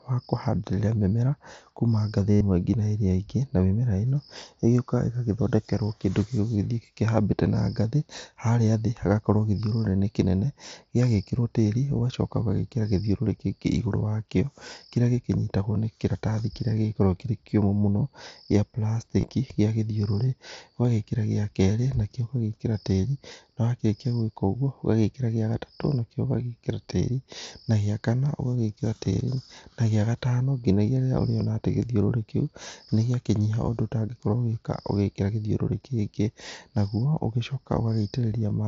wa kũhandĩrĩra mĩmera kuma ngathĩ ĩmwe ngina ĩrĩa ĩngĩ na mĩmera ĩno ĩgĩũkaga ĩgagĩthondekerwo kĩndũ gĩgũgĩthĩ kĩhambĩte na ngathĩ, harĩa thĩ hagakorwo gĩthĩũrũrĩ kĩnene gĩgagĩkĩrwo tĩri, ũgacoka ũgagĩkĩra gĩthĩũrũrĩ kĩngĩ igũrũ wa kĩo, kĩrĩa gĩkĩnyitagwo nĩ kĩratathi kĩrĩa gĩkoragwo kĩrĩ kĩũmũ mũno gĩa puracitĩki gĩa gĩthiũrũrĩ, ũgagĩkĩra gĩa kerĩ, na kĩo ũgagĩkĩra tĩri, na warĩkia gwĩka ũguo, ũgagĩkĩra gĩa gatatũ na kĩo ũgagĩkĩra tĩri, na gĩa kana ũgagĩkĩra tĩri, na gĩa gatano, nginyagĩa rĩrĩa ũrĩona atĩ gĩthiũrũrĩ kĩu nĩgĩakĩnyiha ũndũ ũtangĩka ũgĩkĩra gĩthiũrũrĩ kĩngĩ. Naguo, nĩ ũgĩcokaga ũgagĩitĩrĩria maĩ